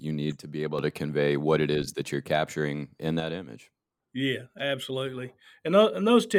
you need to be able to convey what it is that you're capturing in that image. Yeah, absolutely. And, th- and those